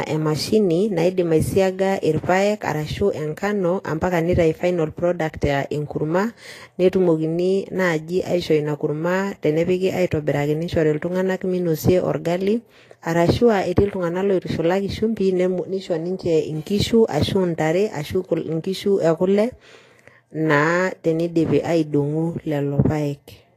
emashini naidim aisiaga irpaek arashu enkano mpaka nitayu final product aa enkurma, netumokini naaji aishoo ina kurma tenepiki aitobiraki nishori iltung'anak minosie orgali, arashu aa etii iltung'anak loitushulaki shumbi nemo nisho ninje inkishu, ashu ntare ashu nkishu e kule naa tenidipi aidong'u lelo paek.